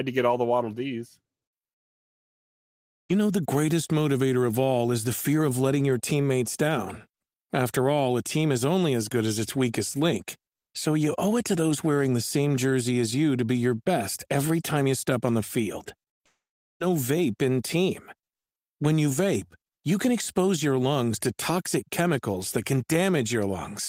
to get all the Waddle Dees. you know the greatest motivator of all is the fear of letting your teammates down. After all, a team is only as good as its weakest link. So you owe it to those wearing the same jersey as you to be your best every time you step on the field. no vape in team. When you vape, you can expose your lungs to toxic chemicals that can damage your lungs.